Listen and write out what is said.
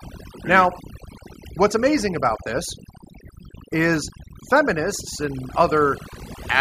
Mm-hmm. Now, what's amazing about this is feminists and other